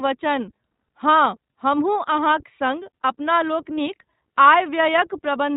वचन, हाँ , हमहूँ अहाँक सङ्ग, अपनालोकनिक, आय व्ययक प्रबन्धन